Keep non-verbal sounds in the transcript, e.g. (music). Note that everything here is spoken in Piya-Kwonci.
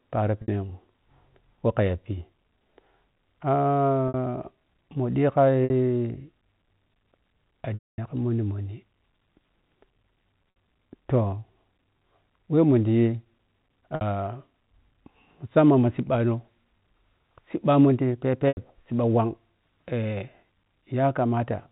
pamiro pur dung wrtiya pu (hesitation) mudikai addini ki munni monni the womun ɗiyi a musamman ma mbamun siibbamunti phepure gibba wang eh yakamata